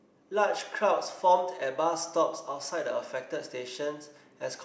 large crowds formed at bus stops outside the affected stations as